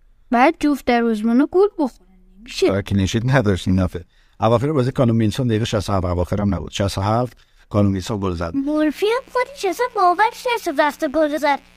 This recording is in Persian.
بعد جفت در رو گل بخونه میشه که آره، نداشت این اواخر بازی کانو مینسون دقیقه 67 اواخر هم نبود 67 کانونیسا گل زد مورفی هم خودش اصلا باورش نشد وقت گل زد